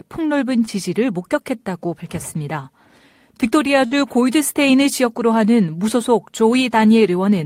폭넓은 지지를 목격했다고 밝혔습니다. 빅토리아주 골드스테인을 지역구로 하는 무소속 조이 다니엘 의원은